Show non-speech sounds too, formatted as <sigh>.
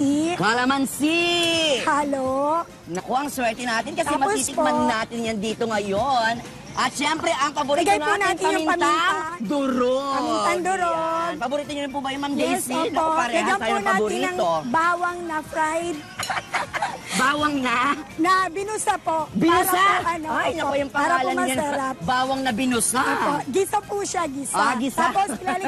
Kalamansi! Halo. Naku, ang swerte natin kasi Tapos matitikman po. natin yan dito ngayon. At syempre, ang paborito Lagay po natin, natin yung paminta. Durog. Pamintang durog yan. Paborito niyo rin po ba yung Ma'am Daisy? Yes, opo. Lagyan po natin ng bawang na fried. <laughs> bawang na? Na binusa po. Binusa? Para po, ano, Ay, naku, yung pangalan niya. Para po Bawang na binusa. Opo, gisa po siya, gisa. Ah, gisa. Tapos ilalagay